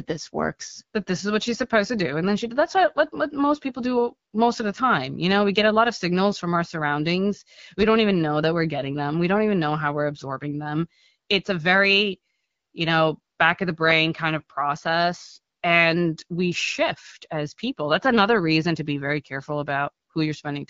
that this works. That this is what she's supposed to do. And then she that's what, what, what most people do most of the time. You know, we get a lot of signals from our surroundings. We don't even know that we're getting them. We don't even know how we're absorbing them. It's a very, you know, back of the brain kind of process. And we shift as people. That's another reason to be very careful about who you're spending